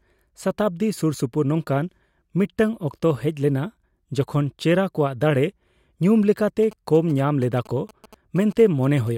ᱥᱚᱛᱟᱵᱫᱤ ᱥᱩᱨᱥᱩᱯᱩᱨ ᱱᱚᱝᱠᱟᱱ ᱢᱤᱫᱴᱟᱝ ᱚᱠᱛᱚ ᱦᱮᱡ ᱞᱮᱱᱟ ᱡᱚᱠᱷᱚᱱ ᱪᱮᱨᱟ ᱠᱚᱣᱟᱜ ᱫᱟᱲᱮ ᱧᱩᱢ ᱞᱮᱠᱟᱛᱮ ᱠᱚᱢ ᱧᱟᱢ ᱞᱮᱫᱟ ᱠᱚ ᱢᱮᱱᱛᱮ ᱢᱚᱱᱮ ᱦᱚᱭᱚᱜ